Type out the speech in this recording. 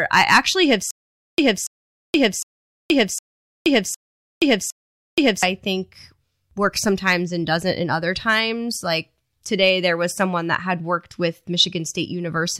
I actually have I think works sometimes and doesn't in other times. Like today there was someone that had worked with Michigan State University